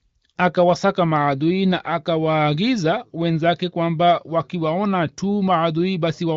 akawasaka maadui na akawaagiza wenzake kwamba wakiwaona tu maadui basi